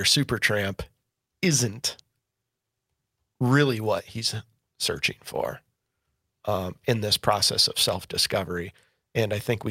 Supertramp isn't really what he's searching for um, in this process of self discovery. And I think we